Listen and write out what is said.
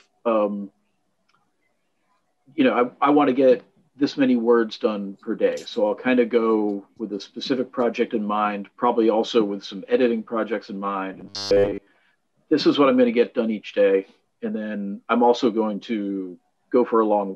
um, you know, I, I want to get this many words done per day. So I'll kind of go with a specific project in mind, probably also with some editing projects in mind, and say, this is what I'm going to get done each day. And then I'm also going to go for a long